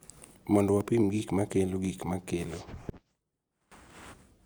Mondo wapim gik ma kelo, gik ma kelo,